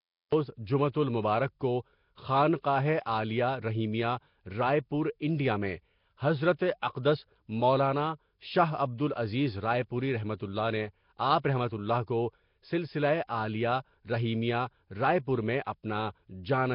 بروز جمعۃ المبارک کو خانقاہِ عالیہ رحیمیہ رائے پور انڈیا میں حضرت اقدس مولانا شاہ عبد العزیز رائے پوریؒ نے آپؒ کو سلسلۂ عالیہ رحیمیہ رائے پور میں اپنا